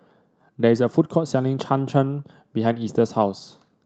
there is a food court selling Cham Cham behind Easter's house